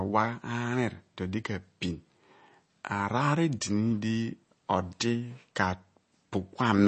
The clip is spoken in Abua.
rawa anir di odi k'apin araar edini di odi kapogh ku